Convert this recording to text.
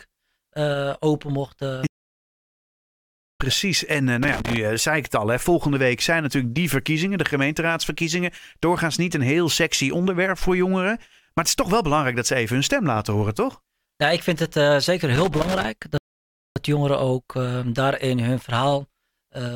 eh, open mochten Precies. En eh, nou ja, nu eh, zei ik het al, hè. volgende week zijn natuurlijk die verkiezingen, de gemeenteraadsverkiezingen. Doorgaans niet een heel sexy onderwerp voor jongeren. Maar het is toch wel belangrijk dat ze even hun stem laten horen, toch? Ja, ik vind het zeker heel belangrijk dat jongeren ook daarin hun verhaal